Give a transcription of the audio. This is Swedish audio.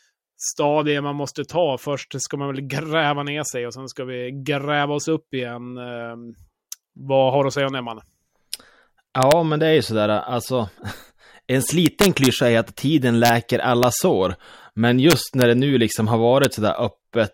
stadie man måste ta. Först ska man väl gräva ner sig och sen ska vi gräva oss upp igen. Eh, vad har du att säga om det, man? Ja, men det är ju sådär, alltså. En sliten klyscha är att tiden läker alla sår. Men just när det nu liksom har varit så där öppet